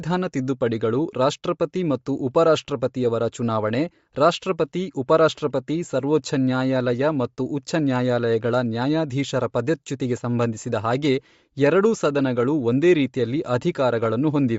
ತಿದ್ದುಪಡಿಗಳು ರಾಷ್ಟ್ರಪತಿ ಮತ್ತು ಉಪರಾಷ್ಟ್ರಪತಿಯವರ ಚುನಾವಣೆ ರಾಷ್ಟ್ರಪತಿ ಉಪರಾಷ್ಟ್ರಪತಿ ಸರ್ವೋಚ್ಛ ನ್ಯಾಯಾಲಯ ಮತ್ತು ಉಚ್ಛನ್ಯಾಯಾಲಯಗಳ ನ್ಯಾಯಾಧೀಶರ ಪದಚ್ಯುತಿಗೆ ಸಂಬಂಧಿಸಿದ ಹಾಗೆ ಎರಡೂ ಸದನಗಳು ಒಂದೇ ರೀತಿಯಲ್ಲಿ ಅಧಿಕಾರಗಳನ್ನು ಹೊಂದಿವೆ.